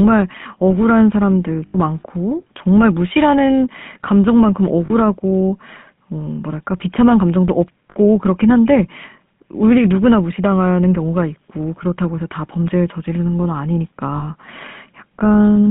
정말 억울한 사람들도 많고 정말 무시라는 감정만큼 억울하고 음, 뭐랄까 비참한 감정도 없고 그렇긴 한데 우리 누구나 무시당하는 경우가 있고 그렇다고 해서 다 범죄를 저지르는 건 아니니까 약간